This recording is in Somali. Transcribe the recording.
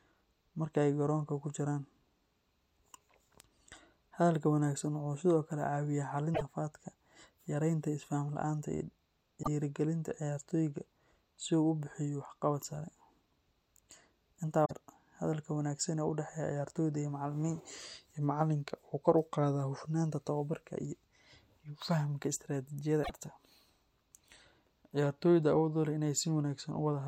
marka ay garoonka ku jiraan. Hadalka wanaagsan wuxuu sidoo kale caawiyaa xallinta khilaafaadka, yareynta is faham la’aanta, iyo dhiirigelinta ciyaartoyga si uu u bixiyo waxqabad sare. Intaa dheer, hadalka wanaagsan ee u dhexeeya ciyaartoyda iyo macallinka wuxuu kor u qaadaa hufnaanta tababarka iyo fahamka istaraatiijiyada ciyaarta. Ciyaartoyda awood u leh in ay si wanaagsan u wada